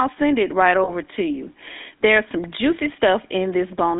send it right over to you. There's some juicy stuff in this bonus